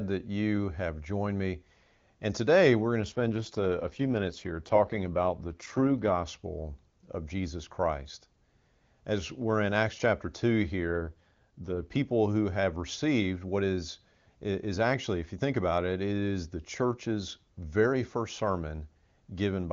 that you have joined me. And today we're going to spend just a, a, few minutes here talking about the true gospel of Jesus Christ. As we're in Acts chapter 2 here, the people who have received what is, is actually, if you think about it, it is the church's very first sermon given